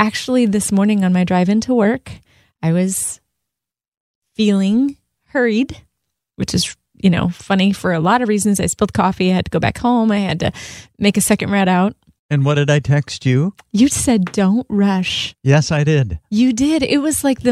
actually, this morning on my drive into work, I was feeling hurried, which is, you know, funny for a lot of reasons. I spilled coffee. I had to go back home. I had to make a second route out. And what did I text you? You said, don't rush. Yes, I did. You did. It was like the